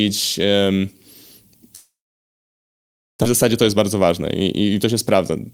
w zasadzie to jest bardzo ważne i, i to się sprawdza.